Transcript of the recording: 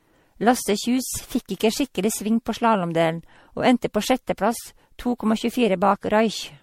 Lasse Kjus fikk ikke skikkelig sving på slalåmdelen, og endte på sjetteplass, 2,24 bak Raich.